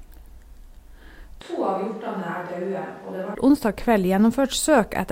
To av hjortane er daude, og det vart onsdag kveld gjennomført søk